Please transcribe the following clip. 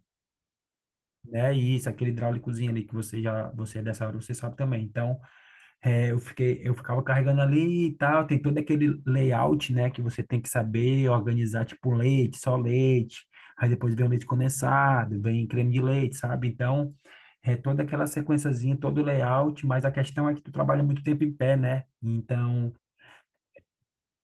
né? E isso, aquele hidráulicozinho ali que você já você é dessa hora, você sabe também. Então, é, eu fiquei eu ficava carregando ali e tal, tem todo aquele layout, né, que você tem que saber organizar tipo leite, só leite. Aí depois vem o leite condensado, vem creme de leite, sabe? Então, é toda aquela sequenciazinha, todo o layout, mas a questão é que tu trabalha muito tempo em pé, né? Então,